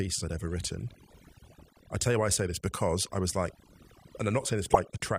pieces I'd ever written. I tell you why I say this because I was like, and I'm not saying this to like attract